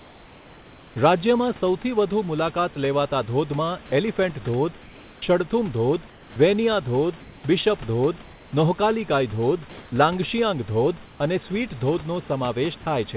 રાજ્યમાં સૌથી વધુ મુલાકાત લેવાતા ધોધમાં એલિફેન્ટ ધોધ, શડથુમ ધોધ, વેનિયા ધોધ, બિશપ ધોધ, નોહકાલિકાઈ ધોધ, લાંગશિયાંગ ધોધ અને સ્વીટ ધોધનો સમાવેશ થાય